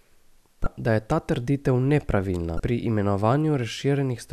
da je ta trditev nepravilna, pri imenovanju razširjenih